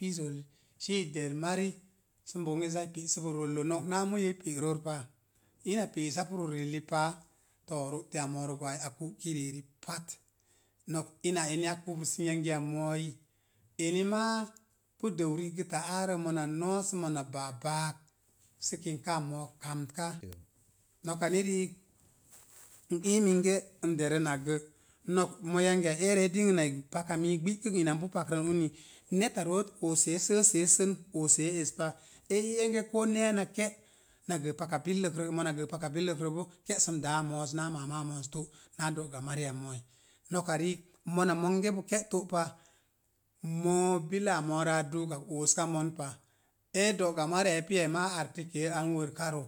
sə i der mari, sə bonge zam mona pe'sabo roko nok ná muyo i pe’ ror pa. Ina pe'esapu rorelli páá, too, ro'teya moory gwa'ai a ku'ki ri'eri pat, nok ina eni a kubrusun yangiya mooyi eni maa pu dou rigəta áárə mina no̱o̱ sə mona baa báák sə kintkáá mo̱o̱k kamtika. Noka ni riik n ii minge n derən akgə, no̱k yangiya eero é dingənai. Paka miik gbi'kək ina mii npu pakrə n uni neta root. Oosé səəsee sən es pa é ii enge kooneya, na ke’ na gəə paka. Billəakrəbo kə'som daa mo̱o̱z naa mamáá mo̱o̱z to na do'ga mariya mooi. Noka riik mona monge bo ke̱ to'pa. Moo billaa mooro a duukak oosuka mon pa. éé dɔga mariya é pii aima a arti kee an wərkarə.